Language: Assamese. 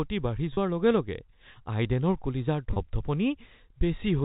গতি বাঢ়ি যোৱাৰ লগে লগে আইডেনৰ কলিজাৰ ধপধপনি বেছি